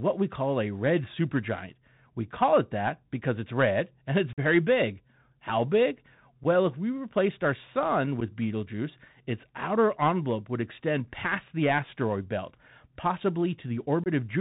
what we call a red supergiant. We call it that because it's red and it's very big. How big? Well, if we replaced our sun with Betelgeuse, its outer envelope would extend past the asteroid belt, possibly to the orbit of